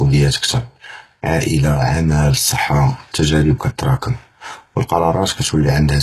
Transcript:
מַסְ'אוּלִיָּאת קְתַר, עַאִילַה, אַעְמָאל, סַחָה, תַּגַּארִב כִּתְתְרַאקַּם, וְהַקְּרָארَאת כִּתְוַלִי עַנְדְהָא